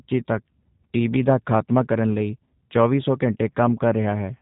ਪੱਚੀ ਤੱਕ ਟੀਬੀ ਦਾ ਖਾਤਮਾ ਕਰਨ ਲਈ ਚੌਵੀ ਸੌ ਘੰਟੇ ਕੰਮ ਕਰ ਰਿਹਾ ਹੈੇ।